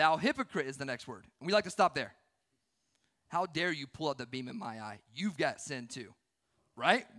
Thou hypocrite is the next word. And we like to stop there. How dare you pull out the beam in my eye? You've got sin too, right?